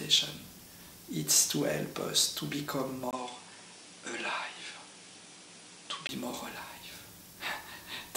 is to help us to become more alive, to be more alive.